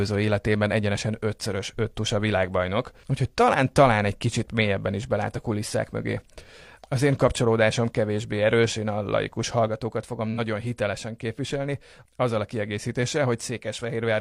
előző életében egyenesen ötszörös a világbajnok, úgyhogy talán-talán egy kicsit mélyebben is belát a kulisszák mögé. Az én kapcsolódásom kevésbé erős, én a laikus hallgatókat fogom nagyon hitelesen képviselni, azzal a kiegészítéssel, hogy székesfehérvárként